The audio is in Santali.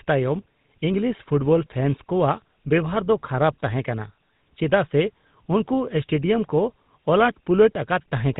ᱛᱟᱭᱚᱢ ᱤᱝᱜᱽᱞᱤᱥ ᱯᱷᱩᱴᱵᱚᱞ ᱯᱷᱮᱱᱥ ᱠᱚᱣᱟᱜ ᱵᱮᱣᱦᱟᱨ ᱫᱚ ᱠᱷᱟᱨᱟᱯ ᱛᱟᱦᱮᱸ ᱠᱟᱱᱟ ᱪᱮᱫᱟᱜ ᱥᱮ ᱩᱱᱠᱩ ᱥᱴᱮᱰᱤᱭᱟᱢ ᱠᱚ ᱚᱞᱟᱹᱴᱼᱯᱩᱞᱟᱹᱴ ᱟᱠᱟᱫ ᱛᱟᱦᱮᱸ